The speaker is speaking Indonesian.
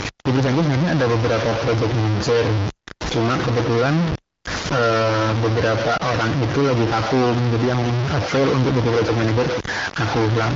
di perusahaanku sebenarnya ada beberapa project manager. Cuma kebetulan eh, beberapa orang itu lagi vakum. Jadi yang avail untuk jadi project manager aku selam-